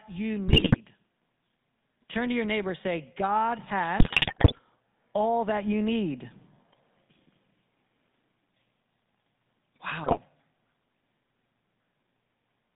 you need. Turn to your neighbor say, God has all that you need. Wow